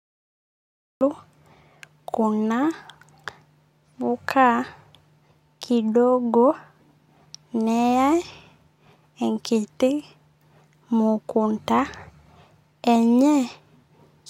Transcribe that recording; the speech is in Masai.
kuna puka kidogo neyai enkiti mukunta enye